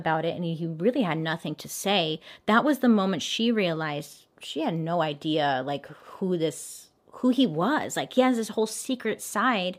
about it and he really had nothing to say, that was the moment she realized she had no idea like who this who he was. Like he has this whole secret side